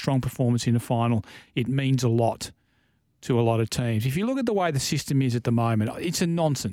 strong performance in a final. It means a lot to a lot of teams. If you look at the way the system is at the moment, it's a nonsense,